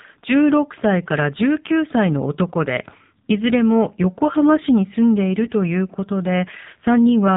16歳から19歳の男で、いずれも横浜市に住んでいるということで、3人は